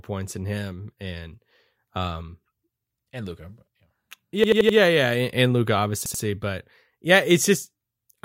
points than him and um and Luka. Yeah, yeah, and, and Luka obviously, but yeah, it's just